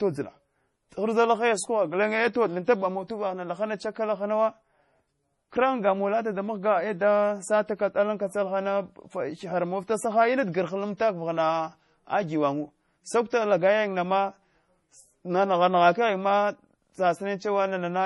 todzila ghiza alahaya sukogho eto thinta mbayin tu uvahana lahana chika lalanuwa kran gol lata mun damfga e da sata alan katsala hana gyara mawaftahan saha inunda y grha amatak va gwanwu sakuta laga nayin nana na nghakaghyin sinai chewa nana